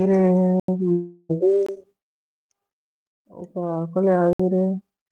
marugu, ukakolea haghire